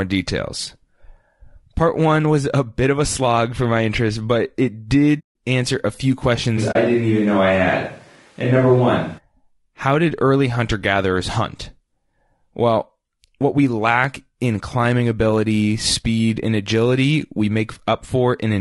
details. Part one was a bit of a slog for my interest, but it did answer a few questions I didn't even know I had. And number one, how did early hunter gatherers hunt? Well, what we lack in climbing ability, speed, and agility, we make up for in